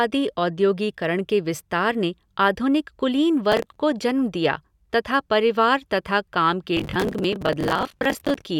औद्योगीकरण के विस्तार ने आधुनिक कुलीन वर्ग को जन्म दिया तथा परिवार तथा काम के ढंग में बदलाव प्रस्तुत किए।